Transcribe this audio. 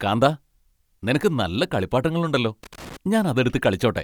കാന്താ, നിനക്ക് നല്ല കളിപ്പാട്ടങ്ങളുണ്ടല്ലോ. ഞാൻ അത് എടുത്ത് കളിച്ചോട്ടെ ?